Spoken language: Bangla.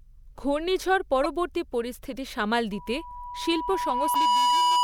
ঘূর্ণিঝড় পরবর্তী পরিস্থিতি সামাল দিতে শিল্প সংস্থাগুলি বিভিন্ন